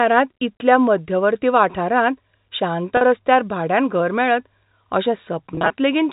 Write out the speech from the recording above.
शारांत इतल्या मध्यवर्ती वाठारांत शांत रस्त्यार भाड्यान घर मेळत अशें सपनांत लेगीत